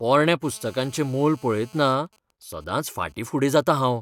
पोरण्या पुस्तकांचें मोल पळयतना सदांच फाटीं फुडें जातां हांव.